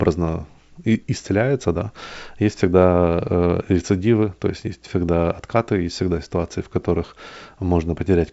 образно и исцеляется, да, есть всегда э, рецидивы, то есть есть всегда откаты, есть всегда ситуации, в которых можно потерять